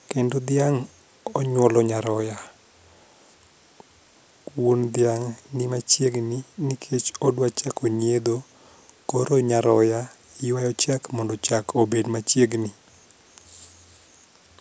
kendo dhiang' onyuolo nyaroya. Wuon dhiang' ni ma chiegni nikech odwa chako yiedho koro nyaroya yuayo chak mondo chak obed machiegni